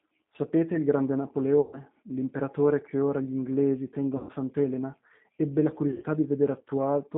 sapete il grande Napoleone, l’Imperatore che ora gl’inglesi tengono Sant’Elena, ebbe la curiosità di vedere attuato